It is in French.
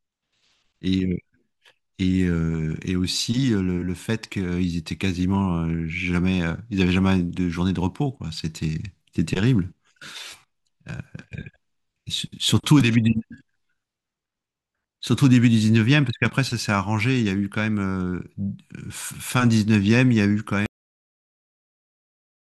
et, euh, et, euh, et aussi euh, le, le fait qu'ils étaient quasiment euh, jamais... euh, ils n'avaient jamais de journée de repos, quoi. C'était c'était terrible. S- Surtout au début du Surtout au début du 19e, parce qu'après ça s'est arrangé. Il y a eu quand même, euh, f- fin 19e, il y a eu quand même, des,